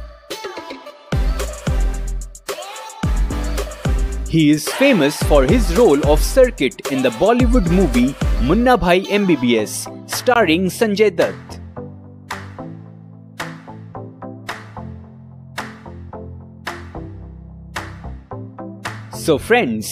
He is famous for his role of Circuit in the Bollywood movie Munna Bhai MBBS, starring Sanjay Dutt. So friends,